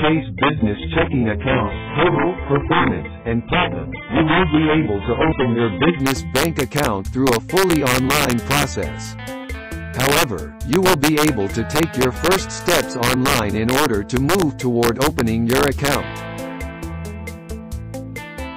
Chase Business checking accounts, Total, Performance, and Platinum, you won't be able to open your business bank account through a fully online process. However, you will be able to take your first steps online in order to move toward opening your account.